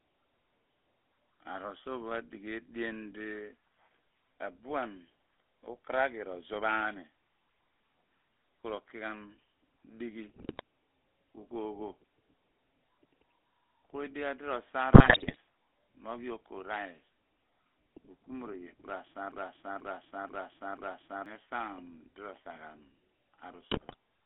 arusu pho adighi edion di abuan u/karaghi ro enph aan ku ro ki ghan dighe ku ko oghu ku edighi di ro sa rice mo oghi oko rice ku okumur oye kur r'asa ni eesaan di ra sa ghan arusu pho